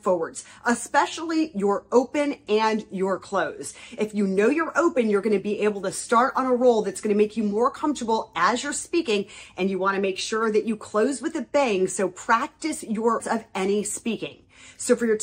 forwards, especially your open and your close. If you know you're open, you're going to be able to start on a roll that's going to make you more comfortable as you're speaking. And you want to make sure that you close with a bang. So practice your of any speech speaking. So for your